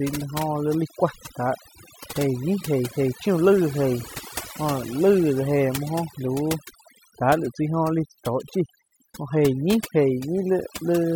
tsaih oh li laig kua tsá, táh eih ñi, eih eih chiu laíh, joh laig do éh muoh lau tá laig chai oh tsá toh chih joh eig ñih eih li-li